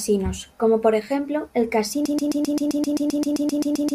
casinos, como por ejemplo el Casino